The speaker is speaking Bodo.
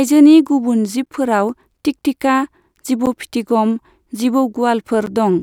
रायजोनि गुबुन जिबफोराव थिकथिखा, जिबौ फिथिग'म, जिबौ गुवालफोर दं।